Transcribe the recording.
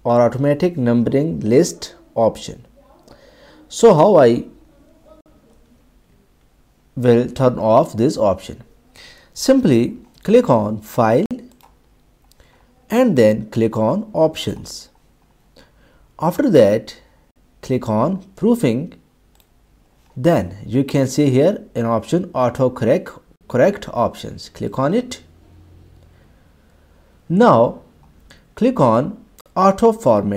or automatic numbering list option. So how I will turn off this option? Simply click on file and then click on options. After that click on proofing then you can see here an option auto correct correct options click on it now click on auto format